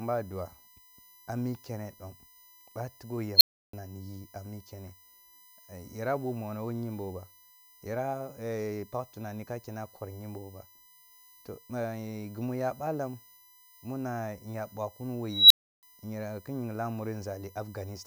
yamba dua a mi kene yara bugh yamba wo yambo bo yara e pakh tunani ka kene kwor ymmbo ba to e e gimu ya balam muna nya bwa kun wo nijera kin yingla nzali afghanistan